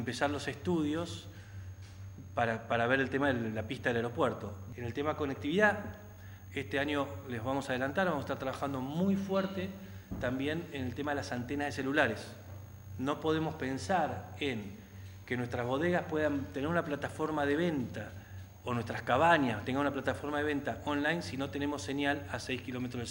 empezar los estudios para, ver el tema de la pista del aeropuerto. En el tema conectividad, este año les vamos a adelantar, vamos a estar trabajando muy fuerte también en el tema de las antenas de celulares. No podemos pensar en que nuestras bodegas puedan tener una plataforma de venta o nuestras cabañas tengan una plataforma de venta online si no tenemos señal a 6 kilómetros del